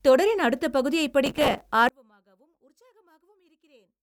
தொடரின் அடுத்த பகுதியைப் படிக்க ஆர்வமாகவும் உற்சாகமாகவும் இருக்கிறேன்!